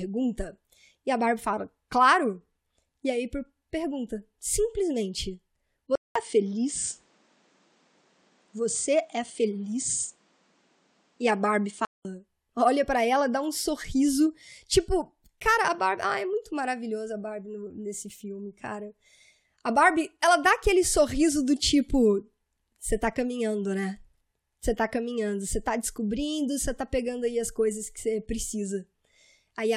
pergunta? E a Barbie fala: Claro. E a April pergunta: Simplesmente, você é feliz? Você é feliz? E a Barbie fala, olha para ela, dá um sorriso, tipo, cara, a Barbie, ah, é muito maravilhosa a Barbie no, nesse filme, cara. A Barbie, ela dá aquele sorriso do tipo, você tá caminhando, né? Você tá caminhando, você tá descobrindo, você tá pegando aí as coisas que você precisa. Aí